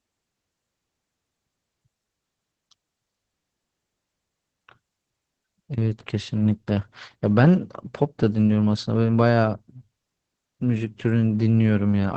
Evet kesinlikle. Ya ben pop da dinliyorum aslında. Benim bayağı müzik türünü dinliyorum ya.